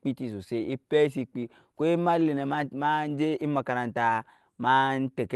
kpi eti sosai epeisi ekpi ko ema el ne ma nje emakaranta ma nje emakaranta ema teke